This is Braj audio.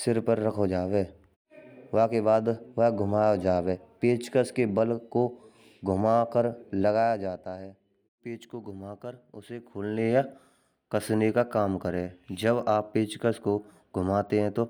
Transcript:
शिर पर रखो जावे वाके बाद वाये घुम जावे। पेंचकस के बल को घुमाकर लगाया जाता है। पेच को घुमाकर उसे खोलने या कसने का काम करे। जब आप पेचकस को घुमाते ह तो